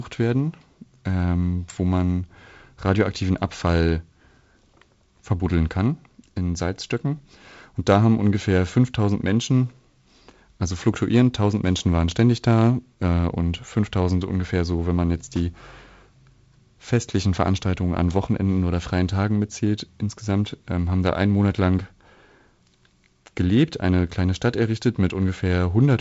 werden, ähm, wo man radioaktiven Abfall verbuddeln kann in Salzstöcken. Und da haben ungefähr 5000 Menschen, also fluktuierend, 1000 Menschen waren ständig da äh, und 5000 ungefähr so, wenn man jetzt die festlichen Veranstaltungen an Wochenenden oder freien Tagen mitzählt insgesamt, ähm, haben da einen Monat lang gelebt, eine kleine Stadt errichtet mit ungefähr 100